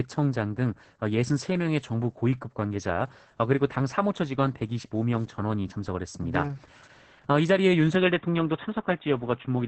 외청장 등 63명의 어, 정부 고위급 관계자, 어, 그리고 당 사무처 직원 125명 전원이 참석을 했습니다. 네. 어, 이 자리에 윤석열 대통령도 참석할지 여부가 주목이